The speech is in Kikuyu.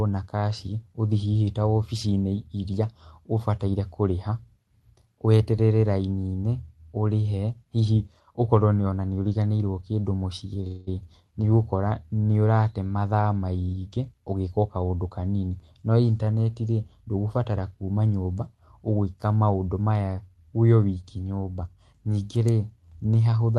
na cash ũthii hihi ta wabici-inĩ irĩa ũbataire kũrĩha, weterere raini-inĩ ũrĩhe. Hihi ũkorwo ona nĩ ũriganĩirwo kĩndũ mũciĩ rĩ, nĩ ũgũkora nĩ ũrate mathaa maingĩ ũgĩka o kaũndũ kanini. No intnaneti rĩ, ndũgũbatara kuma nyũmba, ũgwĩka maũndũ maya ũrĩ o wiki nyũmba. Ningĩ rĩ, nĩ